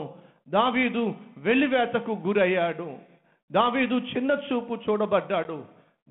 దావీదు వెళ్ళివేతకు గురయ్యాడు దావీదు చిన్న చూపు చూడబడ్డాడు